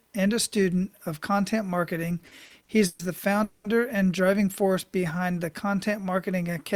and a student of content marketing. He's the founder and driving force behind the Content Marketing